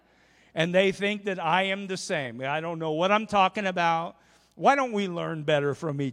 And they think that I am the same. I don't know what I'm talking about. Why don't we learn better from each